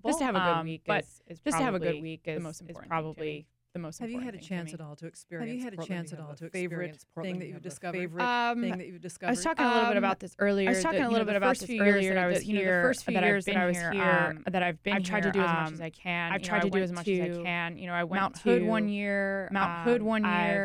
Um, but just to have a good week is is probably the most important thing to me. Have you had a chance at all to experience Portland? Do you have a favorite thing that you've discovered? Um, I was talking a little bit about this earlier. That you know, the first few years that I was here, that I've been here, um, I've tried to do as much as I can. You know, I went to Mount Hood one year.